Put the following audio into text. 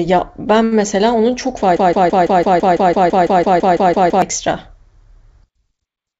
ya ben mesela onun çok faydasını ekstra?